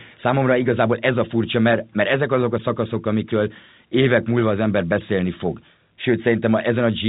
Számomra igazából ez a furcsa, mert, mert ezek azok a szakaszok, amikről évek múlva az ember beszélni fog. Sőt, szerintem a, ezen a